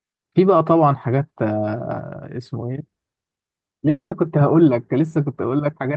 في بقى طبعا حاجات آه، اسمه ايه كنت هقول لك لسه كنت هقول لك حاجات